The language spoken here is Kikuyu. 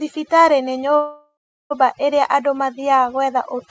Thibitari nĩ nyũmba ĩrĩa andũ mathiaga gwetha